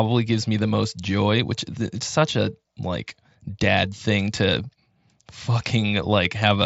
probably gives me the most joy, which it's such a like dad thing to fucking like have